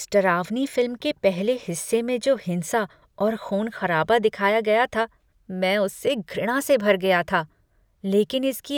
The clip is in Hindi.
डरावनी फिल्म के पहले हिस्से में जो हिंसा और ख़ून खराबा दिखाया गया था मैं उससे घृणा से भर गया था, लेकिन इसकी